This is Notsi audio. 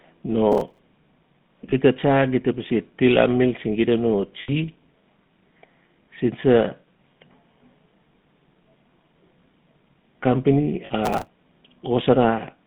No, gita tsa gita ba til amimil siin xida no tsi siin sa company a xosara